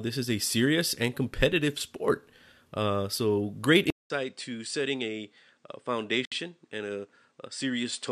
this is a serious and competitive sport uh, so great insight to setting a, a foundation and a, a serious